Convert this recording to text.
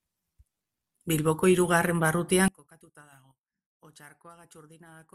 Bilboko hirugarren barrutian kokatuta dago, Otxarkoaga-Txurdinagako